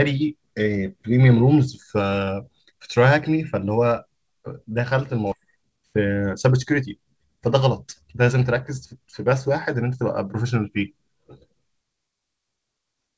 آه، بريميوم رومز في في تراي هاكني فاللي هو دخلت الموضوع في سايبر سكيورتي فده غلط ده لازم تركز في في بس واحد ان انت تبقى بروفيشنال فيه